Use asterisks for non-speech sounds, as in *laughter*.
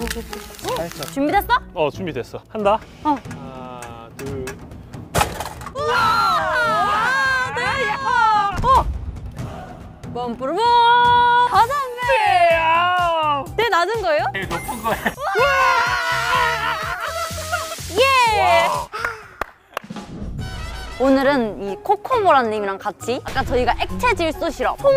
방 *laughs* 준비됐어? 어 준비됐어 한다 어. 하나 둘 우와! 와! 대박! 어! 뻔뿌 다섯 배! 제 낮은 거예요? 제일 높은 거예요 *laughs* 예! 오늘은 이 코코모라님이랑 같이 아까 저희가 액체 질소 실험